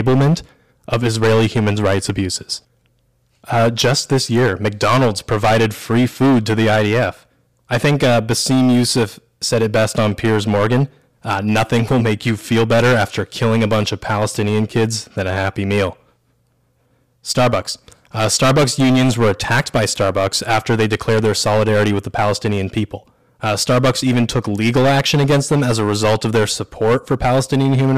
enablement of Israeli human rights abuses. Uh, just this year, McDonald's provided free food to the IDF. I think uh, Bassem Youssef said it best on Piers Morgan uh, nothing will make you feel better after killing a bunch of Palestinian kids than a happy meal. Starbucks. Uh, Starbucks unions were attacked by Starbucks after they declared their solidarity with the Palestinian people. Uh, Starbucks even took legal action against them as a result of their support for Palestinian human